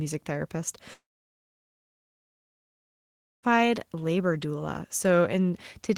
music therapist, certified labor doula. So, in